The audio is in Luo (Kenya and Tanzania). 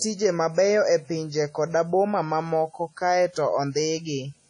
tije mabeyo e pinje koda boma mamoko kaeto ondhigi.